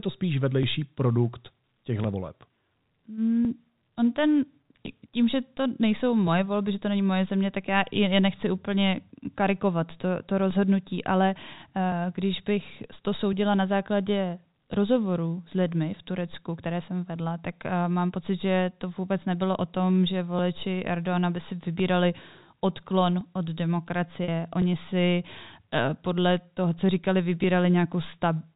to spíš vedlejší produkt těchto voleb? Mm, on ten, tím, že to nejsou moje volby, že to není moje země, tak já je nechci úplně karikovat to, to rozhodnutí, ale uh, když bych to soudila na základě rozhovorů s lidmi v Turecku, které jsem vedla, tak uh, mám pocit, že to vůbec nebylo o tom, že voleči Erdoana by si vybírali odklon od demokracie. Oni si Eh, podle toho, co říkali, vybírali nějakou stab-